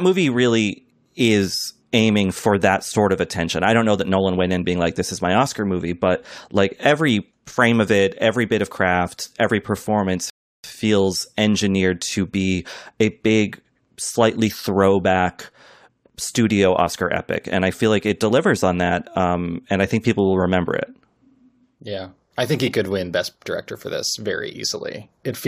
movie really is aiming for that sort of attention. I don't know that Nolan went in being like, this is my Oscar movie, but like every frame of it, every bit of craft, every performance feels engineered to be a big, slightly throwback studio Oscar epic. And I feel like it delivers on that. Um, and I think people will remember it. Yeah. I think he could win Best Director for this very easily. It